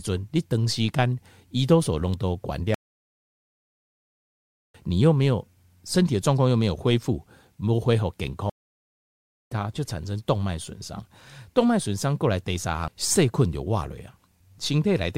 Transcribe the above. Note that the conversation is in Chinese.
菌，你长时间胰岛素拢都管掉，你又没有身体的状况又没有恢复。没恢复健康，它，就产生动脉损伤。动脉损伤过来第三行？细菌就瓦了呀。心态来得